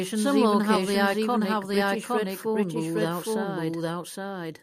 Some locations even have the iconic British red phone booth outside.